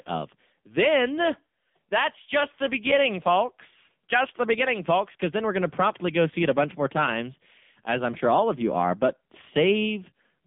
of. Then that's just the beginning, folks. Just the beginning, folks, because then we're going to promptly go see it a bunch more times, as I'm sure all of you are. But save